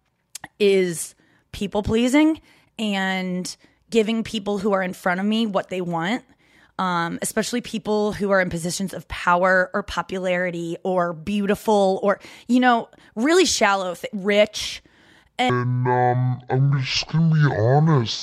is people pleasing and giving people who are in front of me what they want, um, especially people who are in positions of power or popularity or beautiful or, you know, really shallow, th- rich. And um, I'm just going to be honest.